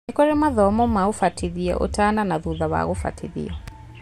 Nĩkũrĩ mathomo ma ũbatithio ũtana na thutha wa gũbatithio